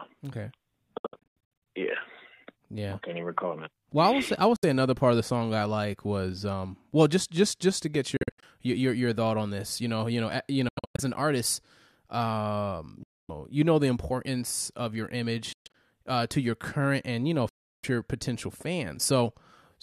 Okay. Uh, yeah. Yeah. I can't even recall now. Well, I would say, I would say another part of the song I like was um well just just just to get your your your thought on this you know you know you know as an artist um know you know the importance of your image uh to your current and you know future potential fans so